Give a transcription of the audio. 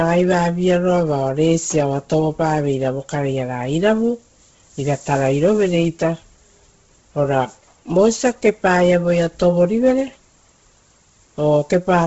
Ragai vavi aroa vao resia ra iravu ira tarai rovere ita. Ora vosia kepaia voea tovorivere o kepa